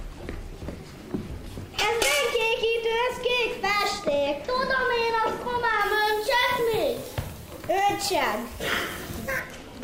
Ez nem kékítő, ez kék festék. Tudom én, azt komám már öntsek még?